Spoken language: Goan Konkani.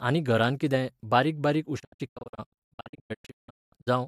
आनी घरांत कितें, बारीक बारीक उशाचीं कवरां, बारीक बॅडशिटां, जावं